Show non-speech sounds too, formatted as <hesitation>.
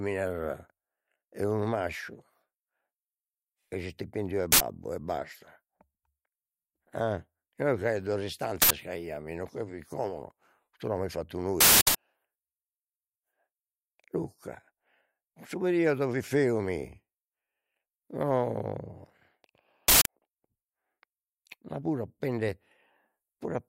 feminas, e unu masciu dai s'istipendiu 'e babbu e basta, a inoghe c'aiat duas istanzias c'aiat mi no che fit como no cussu l'amus fattu nois, Luca, su periodo fit feu mi <hesitation> ma puru apende puru